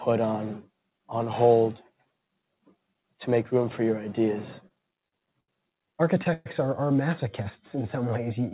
put on on hold to make room for your ideas. Architects are, are masochists in some ways. You,